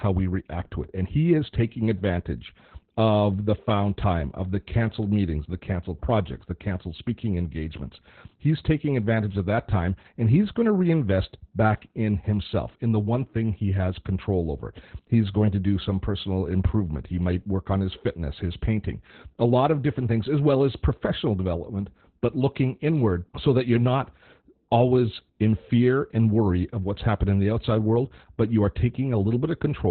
how we react to it. And he is taking advantage of the found time, of the canceled meetings, the canceled projects, the canceled speaking engagements. He's taking advantage of that time and he's going to reinvest back in himself, in the one thing he has control over. He's going to do some personal improvement. He might work on his fitness, his painting, a lot of different things, as well as professional development, but looking inward so that you're not always in fear and worry of what's happening in the outside world, but you are taking a little bit of control